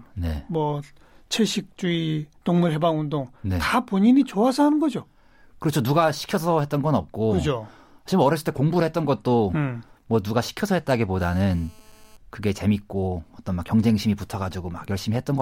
네. 뭐 채식주의, 동물 해방 운동 네. 다 본인이 좋아서 하는 거죠. 그렇죠. 누가 시켜서 했던 건 없고. 그죠. 사실 뭐 어렸을 때 공부를 했던 것도 음. 뭐 누가 시켜서 했다기보다는 그게 재밌고 어떤 막 경쟁심이 붙어가지고 막 열심히 했던 것